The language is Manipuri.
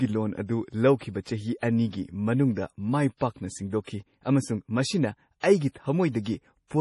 ꯂꯣꯟ ꯑꯗꯨ ꯂꯧꯈꯤꯕ ꯆꯍꯤ ꯲ꯒꯤ ꯃꯅꯨꯡꯗ ꯃꯥꯏ ꯄꯥꯛꯅ ꯁꯤꯡꯗꯣꯛꯈꯤ ꯑꯃꯁꯨꯡ ꯃꯁꯤꯅ ꯑꯩꯒꯤ ꯊꯝꯃꯣꯏꯗꯒꯤ